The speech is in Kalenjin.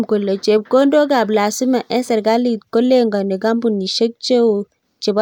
kole chepkondok ap lazima eng serikalit kolengani kampunishek cheo chebo